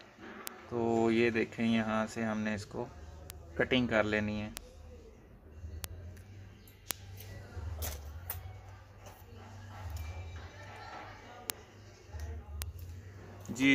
तो ये देखें यहाँ से हमने इसको कटिंग कर लेनी है जी